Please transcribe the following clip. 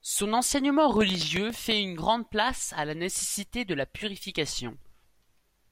Son enseignement religieux fait une grande place à la nécessité de la purification.